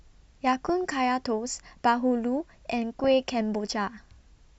Ya Kun Kaya Toast Bahulu and Kuih Kemboja